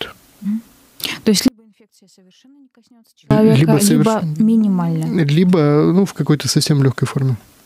То есть человека, либо, соверш... либо минимально. Либо ну, в какой-то совсем легкой форме.